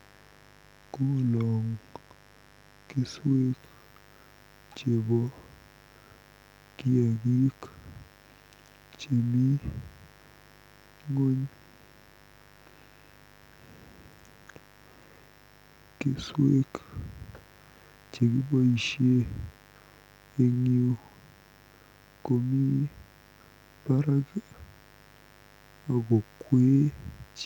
kolong keswek chebo kiagik chemi ng'ony. Keswek chekiboisie eng yu komi baraak akokwee